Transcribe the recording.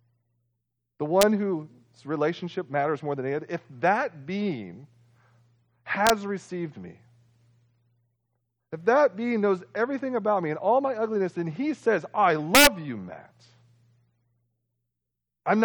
the one whose relationship matters more than any other, if that being has received me, if that being knows everything about me and all my ugliness, and he says, I love you, Matt. I'm